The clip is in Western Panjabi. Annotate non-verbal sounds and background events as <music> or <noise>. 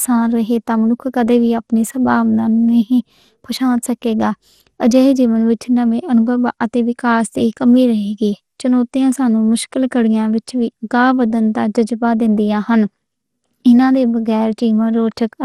آسان رہے، تے انسان اپنی سمبھاوناؤں نوں پورا نہیں کر سکے۔ جے جیون وچ نمی انبھو اتے وکاس دی کمی رہے گی۔ چنوتیاں سانوں مشکل حالتاں وچ وی ہمت آؤندا جذبہ دندیاں ہن۔ <hesitation> اینا دے بغیر جیون روچک